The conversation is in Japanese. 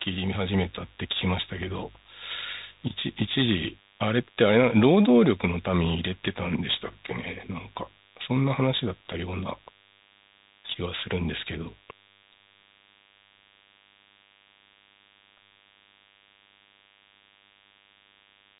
キ見始めたって聞きましたけど。一、一時、あれってあれな、労働力のために入れてたんでしたっけね。なんか、そんな話だったような気はするんですけど。